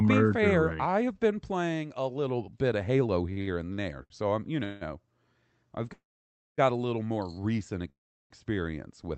murdering. be fair, I have been playing a little bit of Halo here and there. So I'm, you know, I've got a little more recent experience with